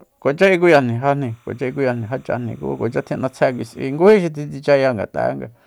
kuacha ikuyajni jajni kuacha ikuyajni jáchajni ku kuacha tjin'atsjé kui s'ui ngují xi tjitsichaya ngat'a'e nga